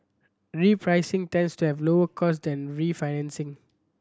repricing tends to have lower cost than refinancing